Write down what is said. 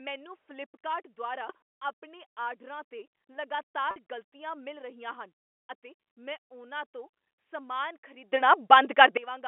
ਮੈਨੂੰ ਫ਼ਲਿੱਪਕਾਰਟ ਦੁਆਰਾ ਆਪਣੇ ਆਰਡਰਾਂ 'ਤੇ ਲਗਾਤਾਰ ਗ਼ਲਤੀਆ ਮਿਲ ਰਹੀਆਂ ਹਨ ਅਤੇ ਮੈਂ ਉਹਨਾਂ ਤੋਂ ਸਮਾਨ ਖ਼ਰੀਦਣਾ ਬੰਦ ਕਰ ਦੇਵਾਂਗਾ।